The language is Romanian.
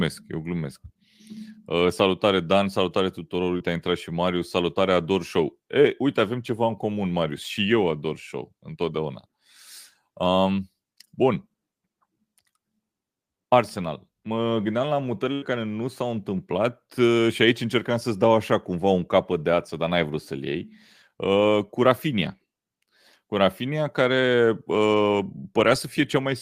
eu glumesc. Uh, salutare Dan, salutare tuturor, uite a intrat și Marius, salutare Ador Show. E, uite, avem ceva în comun, Marius, și eu ador show, întotdeauna. Um, bun. Arsenal. Mă gândeam la mutările care nu s-au întâmplat uh, și aici încercam să-ți dau așa cumva un capăt de ață, dar n-ai vrut să-l iei. Uh, Uh, cu Rafinia. Cu Rafinia, care uh, părea să fie cea mai